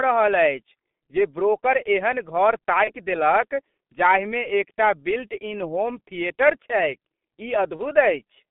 रहल अछि जे ब्रोकर एहन घर ताकि देलक जाहिमे एकटा बिल्ट इन होम थिएटर छैक। ई अद्भुत अछि!